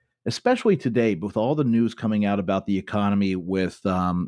especially today with all the news coming out about the economy with um,